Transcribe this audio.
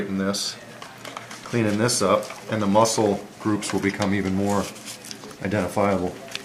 this, cleaning this up, and the muscle groups will become even more identifiable.